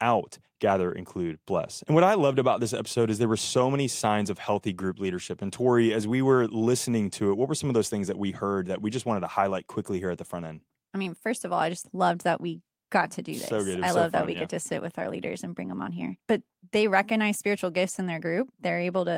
out Gather, Include, Bless. And what I loved about this episode is there were so many signs of healthy group leadership. And Tori, as we were listening to it, what were some of those things that we heard that we just wanted to highlight quickly here at the front end? I mean, first of all, I just loved that we got to do this. So good, I so love fun, that we yeah. get to sit with our leaders and bring them on here. But they recognize spiritual gifts in their group. They're able